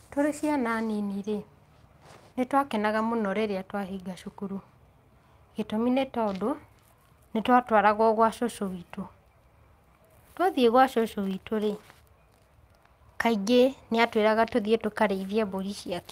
Tũrĩ ciana nini mũno-rĩ, nĩ twakenaga mũno rĩrĩa twahinga cukuru. Gĩtũmi nĩ tondũ, twahinga nĩ twatũaragwo gwa cũcũ witũ. Twathiĩ gwa cucu witũ-rĩ, kaingĩ nĩ atwĩraga tũthiĩ tũkarĩithie mbũri ciake.